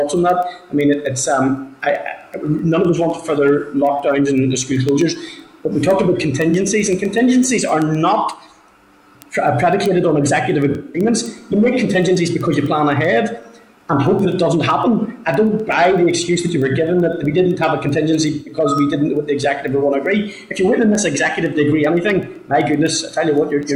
on that. I mean, it, it's um, I, none of us want further lockdowns and school closures. But we talked about contingencies, and contingencies are not predicated on executive agreements. You make contingencies because you plan ahead and hope that it doesn't happen. I don't buy the excuse that you were given that we didn't have a contingency because we didn't with the executive we want to agree. If you wouldn't in this executive degree agree anything, my goodness, I tell you what, you're, you're,